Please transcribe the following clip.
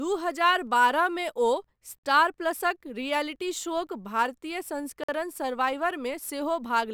दू हजार बारहमे ओ स्टार प्लसक रियलिटी शोक भारतीय संस्करण सर्वाइवरमे सेहो भाग